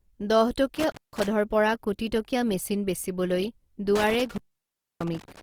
দহটকীয়া ঔষধৰ পৰা কোটীটকীয়া মেচিন বেচিবলৈ